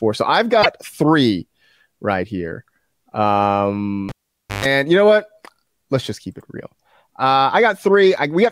for. So I've got three right here. Um, and you know what? Let's just keep it real. Uh, I got three. I, we got